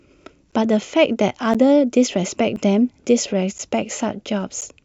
but the fact that others disrespect them disrespect such jobs